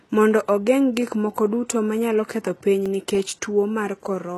mondo ogeng’ gik moko duto ma nyalo ketho piny nikech tuo mar korona.